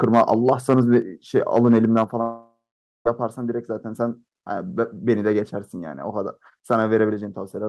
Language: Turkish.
kırma Allah'sanız bir şey alın elimden falan. yaparsan direkt zaten sen ha, be- beni de geçersin yani o kadar. Sana verebileceğim tavsiyeler